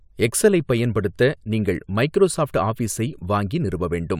எக்ஸலைப் பயன்படுத்த நீங்கள் மைக்ரோசாஃப்ட் ஆஃபிஸை வாங்கி நிறுவ வேண்டும்.